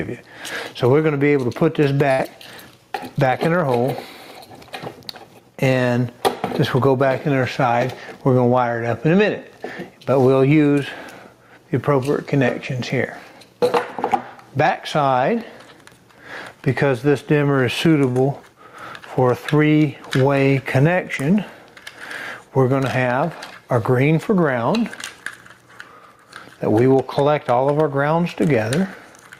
you. So we're going to be able to put this back, back in our hole. And this will go back in our side. We're going to wire it up in a minute. But we'll use the appropriate connections here. Back side, because this dimmer is suitable for a three-way connection, we're going to have our green for ground that we will collect all of our grounds together.